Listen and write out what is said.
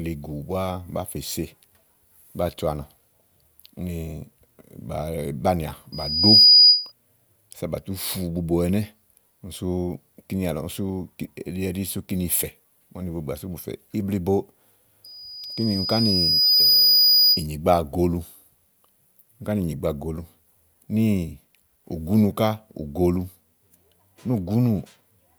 iligù búá bàáa fè se bàáa tu anà, úni bàá banìià bà ɖó àsa bà tú fu buboɛnɛ́ úni sú kíni àlɔ úni sú elí ɛɖí sú kíni fɛ̀ úni bubogbà sú bu fɛ̀ ibliìbo kíni ká nìnyìgba gòo ulu, úni ká nìnyìgba gòo ulu níì ùgúnu ká ù go ulu núùgúnùù.